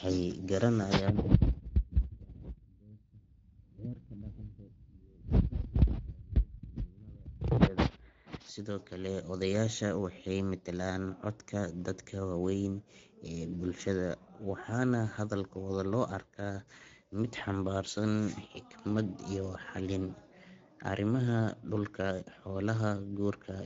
waxay garanayaan taariikhda beesha, xeerarka dhaqanka iyo sida loo ilaaliyo midnimada bulshada. Sidoo kale, odayaasha waxay metelaan codka dadka waaweyn ee bulshadaas, waxaana hadalkooda loo arkaa mid xambaarsan xikmad iyo xallin. Arrimaha dhulka, xoolaha, guurka,